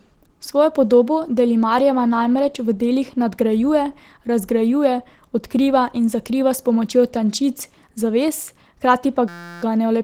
Svojo podobo Delimarjeva namreč v delih nadgrajuje, razgrajuje, odkriva in zakriva s pomočjo tančic, zaves, hkrati pa ga ne